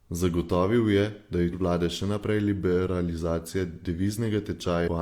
Zagotovil je, da je vlade še naprej liberalizacija deviznega tečaja juana,